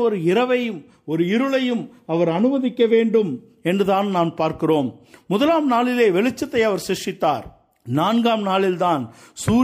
ஒரு இரவையும் ஒரு இருளையும் அவர் அனுமதிக்க வேண்டும் என்றுதான் நான் பார்க்கிறோம் முதலாம் நாளிலே வெளிச்சத்தை அவர் சிருஷ்டித்தார் நான்காம் நாளில்தான் சூரிய